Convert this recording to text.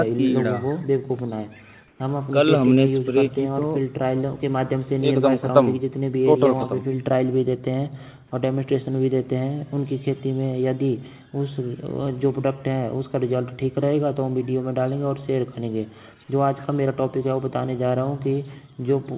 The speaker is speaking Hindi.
कीड़ा को बेवकूफ बनाए हम अपने कल हमने स्प्रे करते हैं और फील्ड तो ट्रायल के माध्यम से नियर बाय जितने भी एरिया वहां पे फील्ड ट्रायल भी देते हैं और डेमोस्ट्रेशन भी देते हैं उनकी खेती में यदि उस जो प्रोडक्ट है उसका रिजल्ट ठीक रहेगा तो हम वीडियो में डालेंगे और शेयर करेंगे जो आज का मेरा टॉपिक है वो बताने जा रहा हूँ कि जो